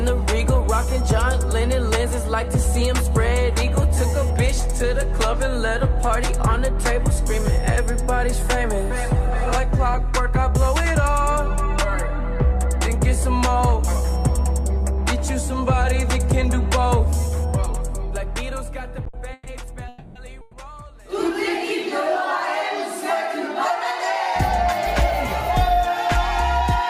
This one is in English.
the regal, rocking John Lennon lenses, like to see him spread eagle. Took a bitch to the club and let a party on the table, screaming everybody's famous. Like clock